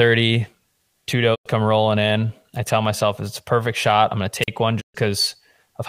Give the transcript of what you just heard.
4:30, two does come rolling in. I tell myself it's a perfect shot. I'm gonna take one because of